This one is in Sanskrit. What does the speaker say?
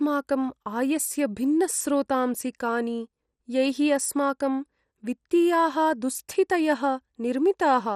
अस्माकं आयस्य भिन्नस्रोतांसि कानि, यैः अस्माकं वित्तीयाः दुस्स्थितयः निर्मिताः?